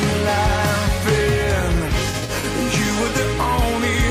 life in. You were the only